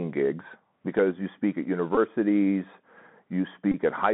gigs, because you speak at universities, you speak at high